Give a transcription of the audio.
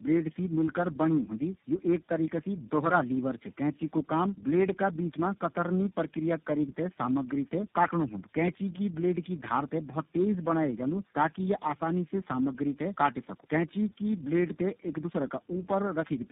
ब्लेड़ो सी तैयार होंदी जु एक दूसरा का विपरीत बल लगे क कपड़ा या कागज़ ते काटदा छन, ये मा द्वी ब्लेड़ो ते एक माध्यम पर कील